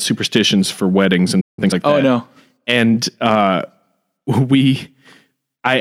superstitions for weddings and things like oh, that. Oh no! And uh, we, I,